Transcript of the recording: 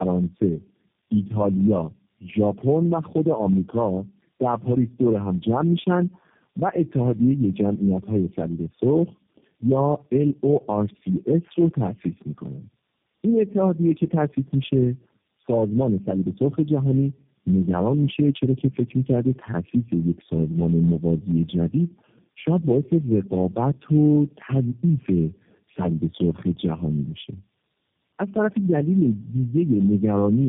فرانسه، ایتالیا، ژاپن و خود آمریکا در پاریس دور هم جمع میشن و اتحادیه جمعیت های صلیب سرخ یا LORCS رو تأسیس میکنن. این اتحادیه که تأسیس میشه سازمان صلیب سرخ جهانی نگران میشه چرا که فکر میکرده تأسیس یک سازمان موازی جدید شاید باعث رقابت و تضعیف صلیب سرخ جهانی بشه از طرفی دلیل دیگه نگرانی